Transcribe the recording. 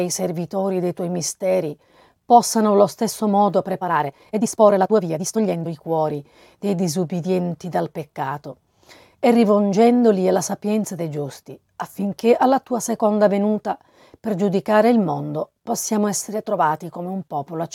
i servitori dei tuoi misteri possano allo stesso modo preparare e disporre la tua via distogliendo i cuori dei disubbidienti dal peccato e rivolgendoli alla sapienza dei giusti, affinché alla tua seconda venuta per giudicare il mondo possiamo essere trovati come un popolo